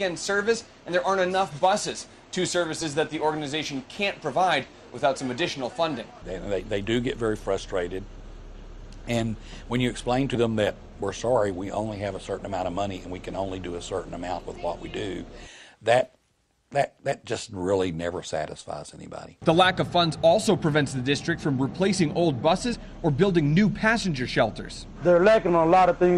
service and there aren't enough buses, two services that the organization can't provide without some additional funding. They, they, they do get very frustrated. And when you explain to them that we're sorry, we only have a certain amount of money and we can only do a certain amount with what we do, that that that just really never satisfies anybody. The lack of funds also prevents the district from replacing old buses or building new passenger shelters. They're lacking on a lot of things